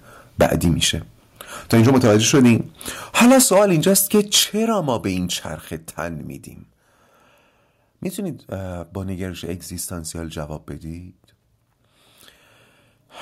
بعدی میشه تا اینجا متوجه شدیم حالا سوال اینجاست که چرا ما به این چرخه تن میدیم میتونید با نگرش اگزیستانسیال جواب بدی